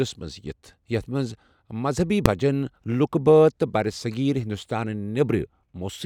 منٛز یِتھ، یتھُ منٛز مذہنی بھجَن، لُکہٕ بٲتھ، تہٕ برصغیر ہِندوستانہٕ نیٚبرِم موسیقی